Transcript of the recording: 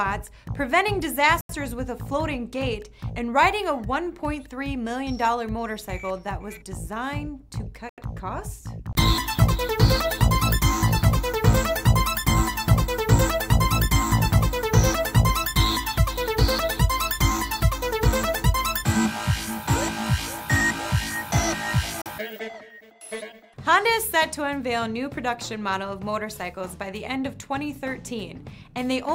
robots, preventing disasters with a floating gate, and riding a $1.3 million motorcycle that was designed to cut costs? Honda is set to unveil a new production model of motorcycles by the end of 2013, and they